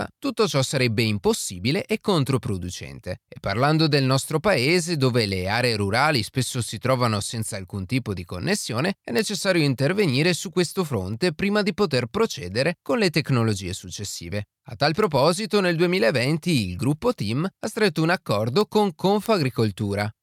tutto ciò sarebbe impossibile e controproducente. E parlando del nostro paese, dove le aree rurali spesso si trovano senza alcun tipo di connessione, è necessario intervenire su questo fronte prima di poter procedere con le tecnologie successive. A tal proposito, nel 2020 il gruppo Team ha stretto un accordo con Confagricoltura,